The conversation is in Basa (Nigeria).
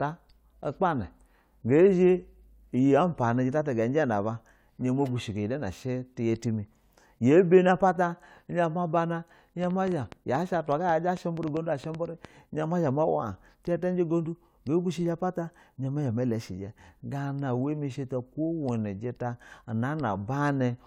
ata ukpanu ga zhɛ iyɛ pani ɛzhɛ ma gusha go inana shɛ tɛ ya tɛmɛ, gabani apata izhɛ ma bana shɛ yashɛ atwa ga da gudu shɛbɛrɛ ada ugundu a shɛ birɛ izhɛ ma wa an izha ma da unguda ga gashɛji apata izhɛ ma lashɛ jɛ pana uwɛ mɛ shɛ ta ko wonɛ jɛta unana banɛ,